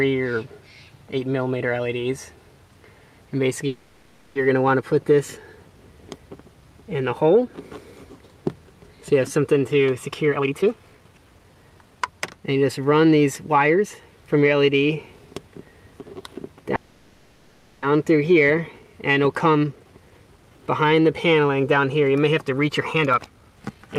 or eight millimeter LEDs. And basically you're gonna wanna put this in the hole so you have something to secure LED to. And you just run these wires from your LED down through here and it'll come behind the paneling down here. You may have to reach your hand up in